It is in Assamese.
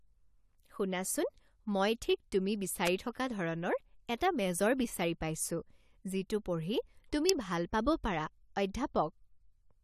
শুনাচোন মই ঠিক তুমি বিচাৰি থকা ধৰণৰ এটা মেজৰ বিচাৰি পাইছোঁ যিটো পঢ়ি তুমি ভাল পাব পাৰা অধ্যাপক